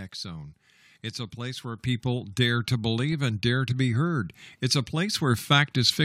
Zone. It's a place where people dare to believe and dare to be heard. It's a place where fact is